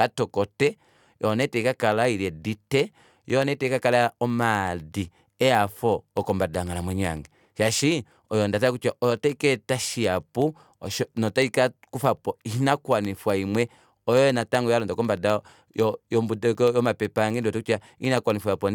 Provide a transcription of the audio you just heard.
katokote oyo nee taikakal ili edite yoo oyo nee taikakala omaadi ehafo okombada yonghalamwenyo yange shaashi oyo ndatala kutya oyo taikaeta shihapu notaika kufapo oinakuwanifwa imwe oyo natango natango yalonda kombada yomapepe ange ndiwete kutya oinakuwanifwa ei opo